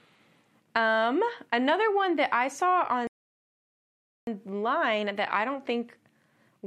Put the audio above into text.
Um, another one that I saw online that I don't think